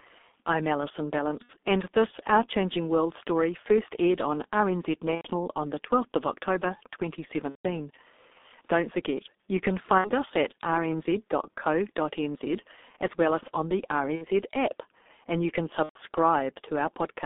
I'm Alison Ballance, and this Our Changing World story first aired on RNZ National on the 12th of October 2017. Don't forget, you can find us at rnz.co.nz as well as on the RNZ app, and you can subscribe to our podcast